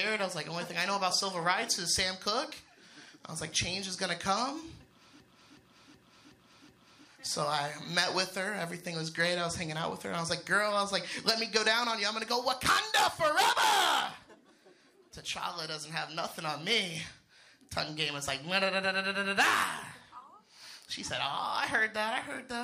I was like, "The only thing I know about civil rights is Sam Cooke." I was like, "Change is gonna come." So I met with her. Everything was great. I was hanging out with her. And I was like, girl, I was like, let me go down on you. I'm going to go Wakanda forever. T'Challa doesn't have nothing on me. Tongue game is like, da da da da da da da. She said, oh, I heard that. I heard that.